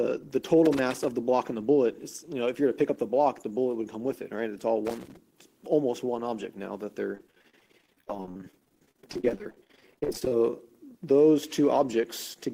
the, the total mass of the block and the bullet is, you know, if you were to pick up the block, the bullet would come with it, right? It's all one, it's almost one object now that they're um, together. And so those two objects